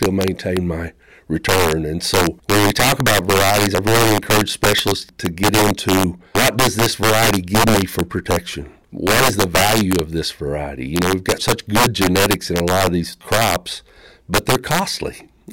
still maintain my return. And so when we talk about varieties, I really encourage specialists to get into what does this variety give me for protection? What is the value of this variety? You know, we've got such good genetics in a lot of these crops, but they're costly.